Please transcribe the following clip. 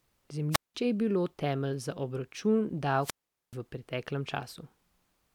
Zemljišče je bilo temelj za obračun davkov v preteklem času.